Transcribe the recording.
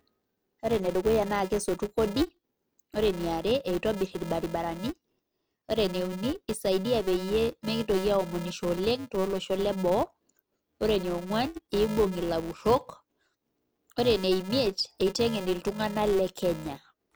ene dukuya kesotu kodii koree eniare naa keshiet ilbarabrani koree ene uni naa kisaidia iyiok pee mekintoki aomonisho oleng too loshon leboo koree ene ongwuan kibuung ilapurok koree ene imiet kitengen iltunganak le kenya